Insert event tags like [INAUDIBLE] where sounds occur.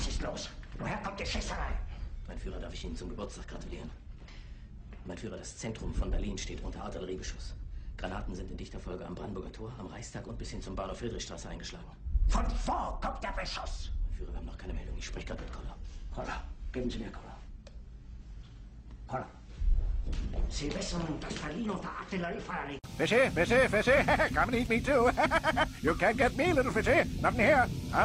ist los? Woher kommt die Schießerei? Mein Führer, darf ich Ihnen zum Geburtstag gratulieren? Mein Führer, das Zentrum von Berlin steht unter Artilleriebeschuss. Granaten sind in dichter Folge am Brandenburger Tor, am Reichstag und bis hin zum Bahnhof Friedrichstraße eingeschlagen. Von vor kommt der Beschuss! Mein Führer, wir haben noch keine Meldung. Ich spreche gerade mit Koller. Koller, geben Sie mir Koller. Koller. Sie wissen, dass Berlin unter Artilleriefeuer liegt. Fishy, fishy, fishy, [LAUGHS] come and eat me too. [LAUGHS] you can't get me, little fishy. Nothing here. I'm